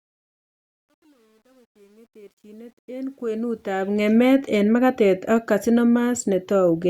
kaguiyet mising kobune uindo kocheng'e terchinet eng' kwenutab ng'emet eng' magatet ak carcinomas netougei